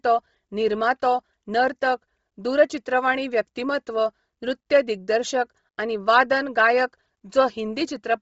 निर्मातो, नर्तक, दूरचित्रवाणी व्यक्तीमत्व, नृत्य दिग्दर्शक आनी वादन गायक जो हिंदी